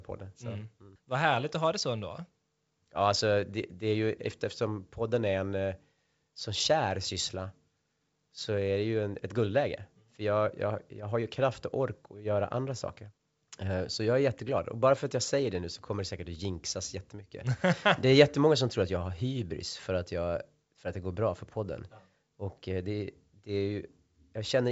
podden. Så. Mm. Mm. Vad härligt att ha det så ändå. Ja, alltså det, det är ju eftersom podden är en eh, sån kär syssla så är det ju en, ett guldläge. För jag, jag, jag har ju kraft och ork att göra andra saker. Så jag är jätteglad. Och bara för att jag säger det nu så kommer det säkert att jinxas jättemycket. det är jättemånga som tror att jag har hybris för att, jag, för att det går bra för podden. Och eh, det, det är ju, jag känner